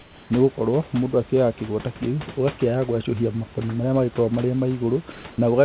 Nĩgũkorwo mũndũ akĩoyaga kĩgwa ta kĩu ũgakĩaya gwacũhia makoni marĩa ma igũrũ na